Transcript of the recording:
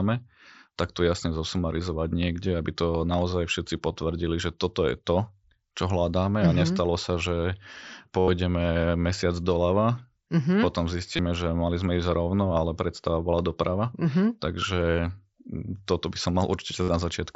tak to jasne zosumarizovať niekde, aby to naozaj všetci potvrdili, že toto je to, čo hľadáme mm-hmm. a mhm. nestalo sa, že pôjdeme mesiac doľava, mm-hmm. potom zistíme, že mali sme ísť rovno, ale predstava bola doprava. Mm-hmm. Takže toto by som mal určite teda na začiatku